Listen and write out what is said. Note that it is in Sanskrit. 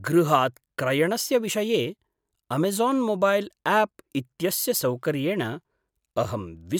गृहात् क्रयणस्य विषये अमेज़ान् मोबैल् आप् इत्यस्य सौकर्येण अहं